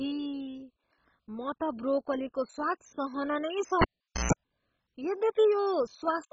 छिः म त ब्रोकोलीको स्वाद सहन नै सक्दिनँ यद्यपि यो स्वास्थ्यका